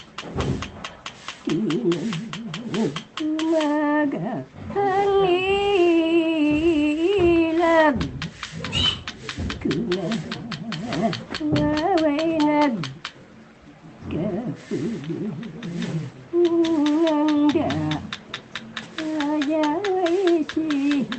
Umaga.